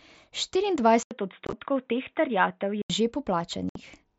Štiriindvajset odstotkov teh terjatev je že poplačanih.